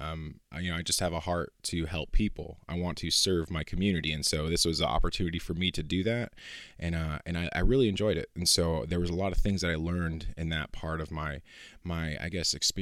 um, I, you know, I just have a heart to help people. I want to serve my community, and so this was the opportunity for me to do that, and uh, and I, I really enjoyed it. And so there was a lot of things that I learned in that part of my my I guess